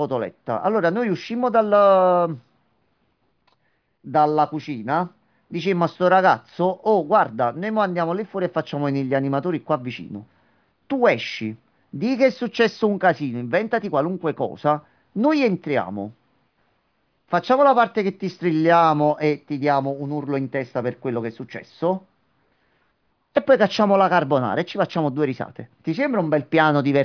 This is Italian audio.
cotoletta. Allora noi uscimmo dal- dalla cucina, dicemmo a sto ragazzo, oh guarda, noi mo andiamo lì fuori e facciamo venire gli animatori qua vicino. Tu esci, di che è successo un casino, inventati qualunque cosa, noi entriamo, facciamo la parte che ti strilliamo e ti diamo un urlo in testa per quello che è successo. E poi cacciamo la carbonara e ci facciamo due risate. Ti sembra un bel piano